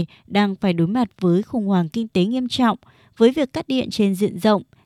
đang phải đối mặt với khủng hoảng kinh tế nghiêm trọng, với việc cắt điện trên diện rộng,